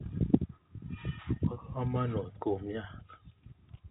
Po kamonut kumyat